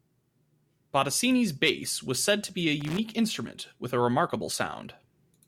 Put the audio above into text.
Bottesini's bass was said to be a unique instrument with a remarkable sound.